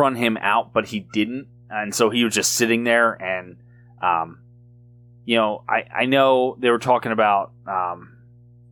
run him out, but he didn't, and so he was just sitting there. And um, you know, I I know they were talking about um,